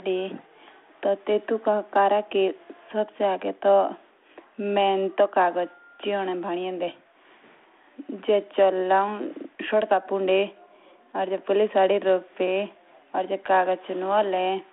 गड़े। ते टेटुके सबसे पहले कागज चाय। जे चल ली आऊ शडको पुंडी। या मुझे पकडले पुलिस वाले। या कागज नू आले